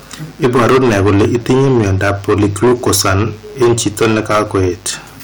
Iporu ne kole itinye miondap Polyglucosan en chito ne ka koyet.